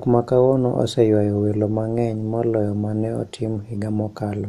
ma kawuono oseywayo welo mang'eny moloyo ma ne otim higa mokalo.